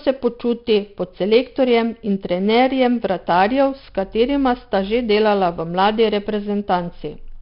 se počuti pod selektorjem in trenerjem vratarjev, s katerima sta že delala v mladi reprezentanci.